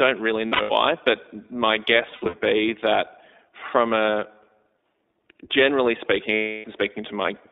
don't really know why, but my guess would be that from a generally speaking, in speaking to my